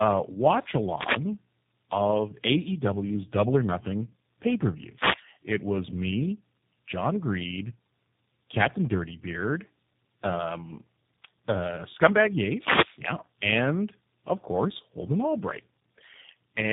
uh, watch along of AEW's Double or Nothing pay per view. It was me, John Greed, Captain Dirty Beard, um, uh, Scumbag Yates, yeah, and of course Holden Albright.